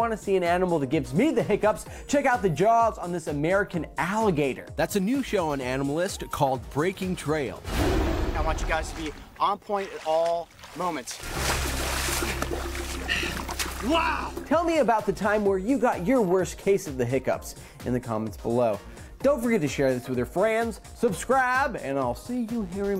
want to see an animal that gives me the hiccups, check out the jaws on this American alligator. That's a new show on Animalist called Breaking Trail. I want you guys to be on point at all moments. Wow! Tell me about the time where you got your worst case of the hiccups in the comments below. Don't forget to share this with your friends, subscribe, and I'll see you hairy